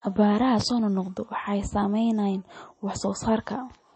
Abaaraha soo noqnoqda waxay saameeyaan wax soo saarka.